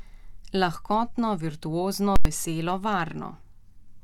Lahkotno, virtuozno, veselo, varno.